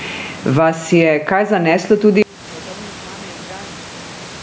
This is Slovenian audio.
Vas je kaj zaneslo tudi